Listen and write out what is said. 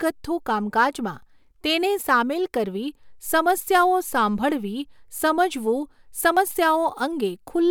ઘરગથ્થુ કામકાજમાં તેને સામેલ કરવી સમસ્યાઓ સાંભળવી, સમજવું, સમસ્યાઓ અંગે ખુલ્લી